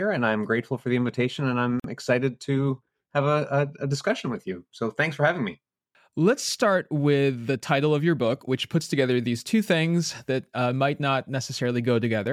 here, and I'm grateful for the invitation, and I'm excited to have a, a, a discussion with you. So, thanks for having me. Let's start with the title of your book, which puts together these two things that uh, might not necessarily go together